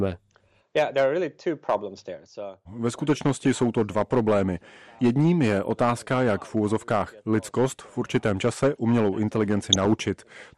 Ve skutečnosti jsou to dva problémy. Jedním je otázka, jak v úvozovkách lidskost v určitém čase umělou inteligenci naučit.